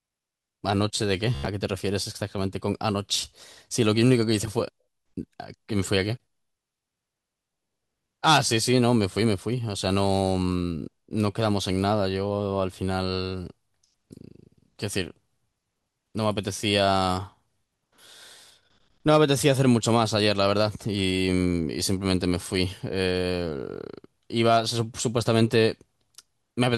¿Anoche de qué? ¿A qué te refieres exactamente con anoche? Sí, lo que- único que hice fue... ¿a ¿Que me fui a qué? Ah, sí, sí, no, me fui, me fui. O sea, no, mm, no quedamos en nada. Yo al final... Quiero decir, no me apetecía... No me apetecía hacer mucho más ayer, la verdad. Y, mm, y simplemente me fui. Eh, iba, se- supuestamente... Me